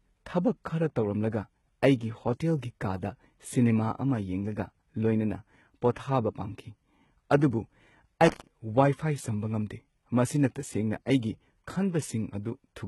ꯊꯕꯛ ꯈꯔ ꯇꯧꯔꯝꯂꯒ ꯑꯩꯒꯤ ꯍꯣꯇꯦꯜꯒꯤ ꯀꯥꯗ ꯁꯤꯅꯦꯃꯥ ꯑꯃ ꯌꯦꯡꯂꯒ ꯂꯣꯏꯅꯅ ꯄꯣꯊꯥꯕ ꯄꯥꯝꯈꯤ, ꯑꯗꯨꯕꯨ ꯋꯥꯏꯐꯥꯏ ꯁꯝꯕ ꯉꯝꯗꯦ, ꯃꯁꯤꯅ ꯇꯁꯦꯡꯅ ꯑꯩꯒꯤ ꯈꯟꯕꯁꯤꯡ ꯑꯗꯨ